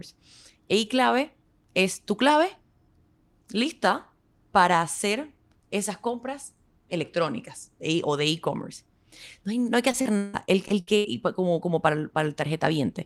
E clave es tu clave lista para hacer esas compras electrónicas o de e-commerce. No hay, que hacer nada. El, que, como, como para, el, para el tarjeta